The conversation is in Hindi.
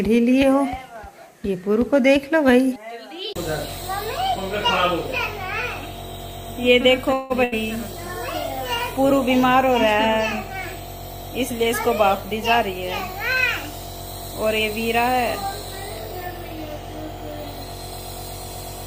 ही लिए हो ये पुरु को देख लो भाई ये देखो भाई पुरु बीमार हो रहा है इसलिए इसको बाफ दी जा रही है और ये वीरा है